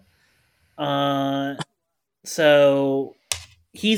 Uh, so he's